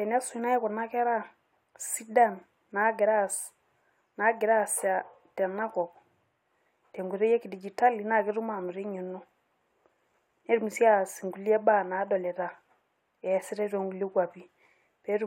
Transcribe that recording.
tenesuj naaji kuna kera sidan, nagira aasa tena kop, te nkoitoi e digitali, naa ketum aanotito eng'eno netum sii ataas inkulie baa, nadolita naasita too kulie kwapi. pee etum